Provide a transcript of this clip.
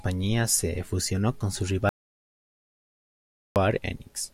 compañía se fusionó con su rival Square Enix.